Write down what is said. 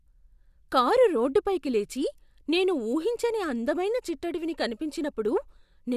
car రోడ్డుపైకి లేచి, నేను ఊహించని అందమైన చిట్టడవిని కనిపించినప్పుడు